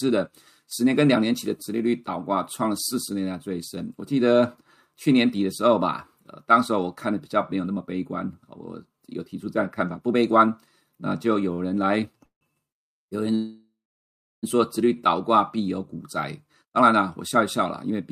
致了十年跟两年期的殖利率倒挂创了四十年来最深。我记得去年底的时候吧，呃，当时我看的比较没有那么悲观，我有提出这样看法，不悲观。那就有人来，有人说直女倒挂必有股灾。当然了，我笑一笑啦，因为毕